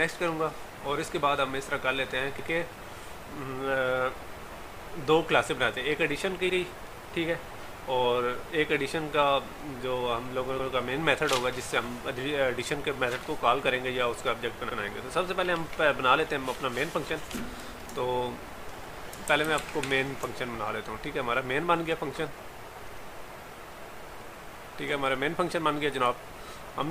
next करूँगा और इसके बाद हम इस तरह कर लेते हैं कि हम्म, दो क्लासे बनाते हैं एक एडिशन की ठीक है और एक एडिशन का जो हम लोगों का मेन मेथड होगा जिससे हम एडिशन के मेथड को कॉल करेंगे या उसका ऑब्जेक्ट बनाएंगे तो सबसे पहले हम बना लेते हैं हम अपना मेन फंक्शन तो पहले मैं आपको मेन फंक्शन बना लेता हूँ ठीक है हमारा मेन बन गया फंक्शन ठीक है हमारा मेन फंक्शन बन गया जनाब हमने